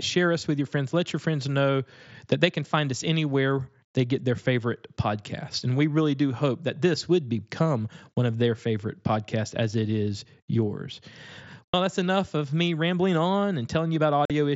Share us with your friends. Let your friends know that they can find us anywhere they get their favorite podcast. And we really do hope that this would become one of their favorite podcasts as it is yours. Well, that's enough of me rambling on and telling you about audio